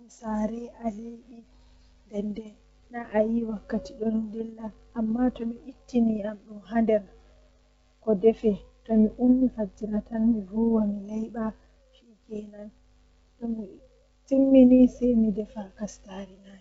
manbo misiga dum haa dow.